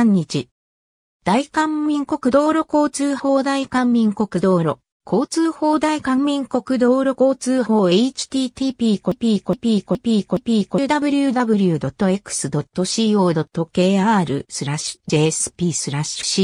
日大韓民国道路交通法大韓民国道路交通法大韓民国道路交通法 http コwww.x.co.kr スラッシュ jsp スラッシ